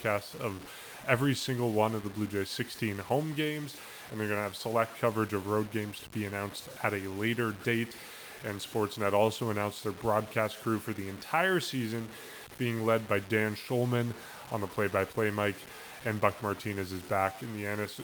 broadcasts of every single one of the Blue Jays 16 home games, and they're going to have select coverage of road games to be announced at a later date and Sportsnet also announced their broadcast crew for the entire season, being led by Dan Shulman on the play by play mic. And Buck Martinez is back in the